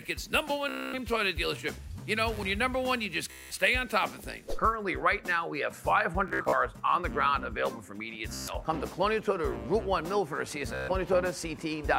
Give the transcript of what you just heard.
number one Toyota dealership. You know, when you're number one, you just stay on top of things. Currently, right now, we have 500 cars on the ground available for immediate sale. Come to Colonial Toyota Route 1 Milford or see us colonialtoyotact.com.